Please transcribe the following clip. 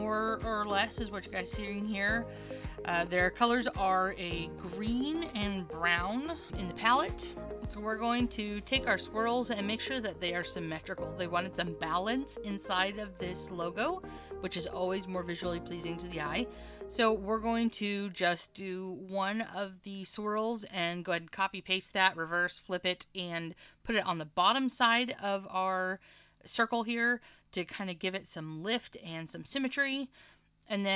more or less is what you guys seeing here. Uh, their colors are a green and brown in the palette. So we're going to take our swirls and make sure that they are symmetrical. They wanted some balance inside of this logo, which is always more visually pleasing to the eye. So we're going to just do one of the swirls and go ahead and copy paste that, reverse, flip it, and put it on the bottom side of our circle here to kind of give it some lift and some symmetry. And